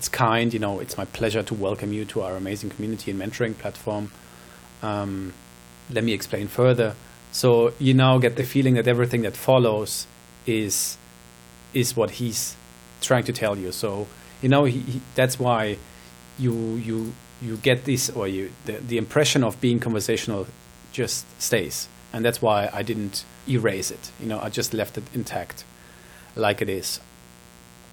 it's kind. You know, it's my pleasure to welcome you to our amazing community and mentoring platform. Um, let me explain further. So you now get the feeling that everything that follows is is what he's trying to tell you. So you know, he, he that's why you you you get this or you the, the impression of being conversational just stays and that's why i didn't erase it you know i just left it intact like it is